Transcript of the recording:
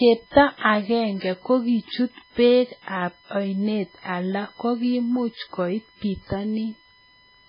Cheptoo agenge kokichuut peek ab oineet alak kokimuuch koit pitaniin